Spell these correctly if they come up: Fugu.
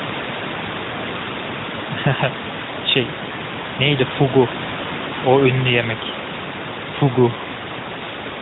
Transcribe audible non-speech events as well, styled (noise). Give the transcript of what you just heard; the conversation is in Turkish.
(laughs) Şey Neydi fugu? O ünlü yemek. Fugu.